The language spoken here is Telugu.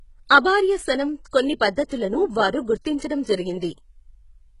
అబార్యసనం కొన్ని పద్ధతలును వారు గుర్తించడం జరిగింది.